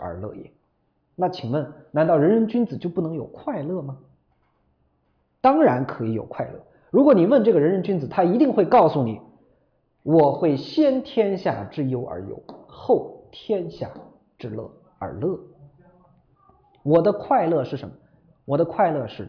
而乐也？那请问，难道人人君子就不能有快乐吗？当然可以有快乐。如果你问这个人人君子，他一定会告诉你：我会先天下之忧而忧，后天下之乐而乐。我的快乐是什么？我的快乐是